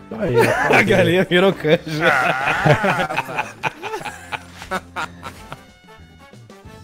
a galinha virou canja. Ah!